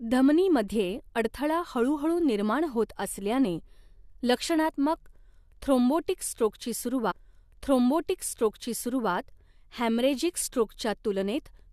धमनीमध्ये अडथळा हळूहळू निर्माण होत असल्याने, लक्षणात्मक थ्रोम्बोटिक स्ट्रोकची सुरुवात हॅमरेजिक स्ट्रोकच्या तुलनेत